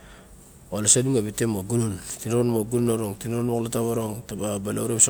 ma vite moxa, gunon, tiniron moxa gunon orong, tiniron max xoletap orong ta ba balaure a visok